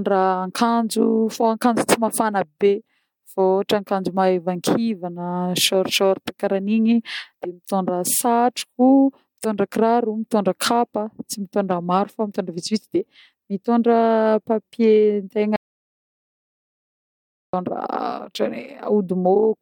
akanjo fô akanjo tsy mafana be fô ôhatra akanjo maivankivagna, short-shorte karan'igny, de mitondra satroko, mitondra kiraro, mitondra kapa tsy mitondra maro fa mitondra vitsivitsy de mitondra papier tegna mitondra ohatra hoe ôdimôko